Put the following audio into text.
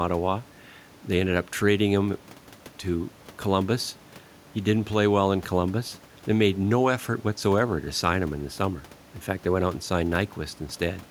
Ottawa. They ended up trading him to Columbus. He didn't play well in Columbus. They made no effort whatsoever to sign him in the summer. In fact, they went out and signed Nyquist instead.